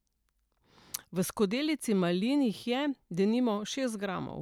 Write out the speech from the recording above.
V skodelici malin jih je, denimo, šest gramov.